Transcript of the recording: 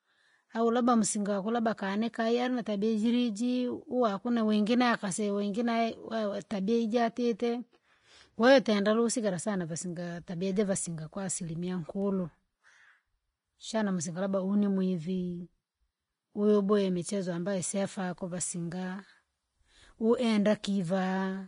awu labda msinga waku kayi labda ari na tabia jiri jiyo wingi naye tabia iji atite. Kwahiyo tenda lusikira tabia javasinga kwa asilimia nkulu. wakashana msinga labda uhu nimwivi. uhu yoboha michezo amabyo siyafaa kwa vasinga. utu wingi enda kiva.